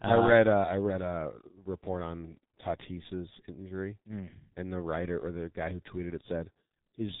Uh, I read a, I read a report on Tatis's injury, mm. and the writer or the guy who tweeted it said he's